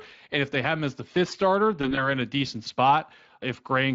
And if they have him as the fifth starter, then they're in a decent spot. If Gray and